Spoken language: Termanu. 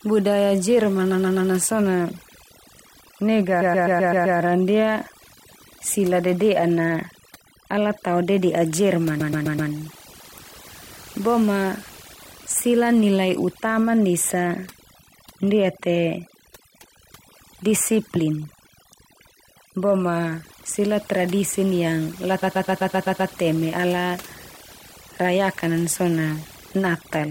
Budaya Jerman a so na negara ndia sila dede'an na ala tao dede'a Jerman. Bo ma sila nilai utaman esa ndia te disiplin. Boma sila tradisin yang lateme ala rayakan nan so na Natal.